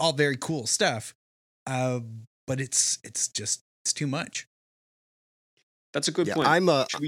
all very cool stuff. Uh, but it's it's just it's too much. That's a good yeah, point. I'm a we-